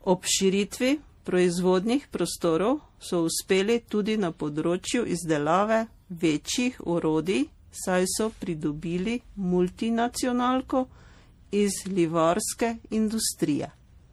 Ob širitvi proizvodnih prostorov so uspeli tudi na področju izdelave večjih orodij, saj so pridobili multinacionalko iz livarske industrije.